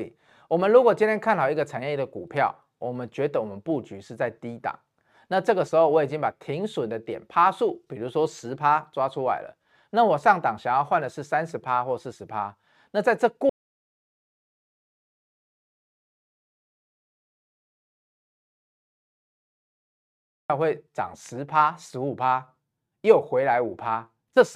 已。我们如果今天看好一个产业的股票，我们觉得我们布局是在低档，那这个时候我已经把停损的点趴数，比如说十趴抓出来了，那我上档想要换的是三十趴或四十趴，那在这过票会涨十趴、十五趴，又回来五趴，这时